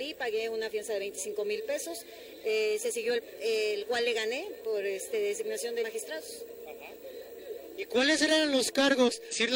pagué una fianza de 25 mil pesos, eh, se siguió el el cual le gané por este, designación de magistrados. ¿Y cuáles eran los cargos? ¿Decir